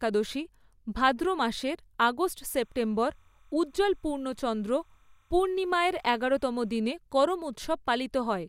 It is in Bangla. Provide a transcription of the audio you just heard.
একাদশী, ভাদ্র মাসের আগস্ট সেপ্টেম্বর উজ্জ্বল পূর্ণ চন্দ্র পূর্ণিমা এর এগারোতম দিনে করম উৎসব পালিত হয়।